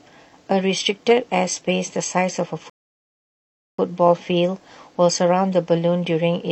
A restricted airspace the size of A football field will surround the balloon during